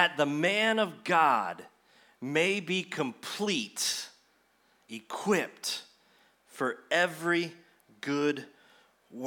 that the man of God may be complete, equipped for every good